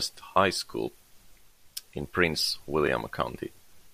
high school in Prince William County.